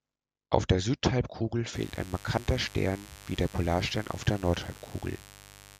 Auf der Südhalbkugel fehlt ein markanter Stern, wie der Polarstern auf der Nordhalbkugel.